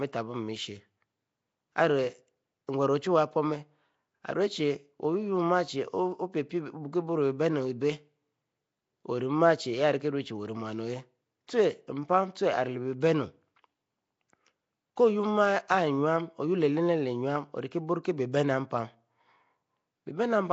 etehbo muish ari enwurieh ochuwue aponieh, iriechie, oyuuro chie ri mu, orieh mu air mu ahieh, ute mpan ute irilehbinnu ibieh, ko wuro mu arieh enuieh obukiboro biebenu-mpan,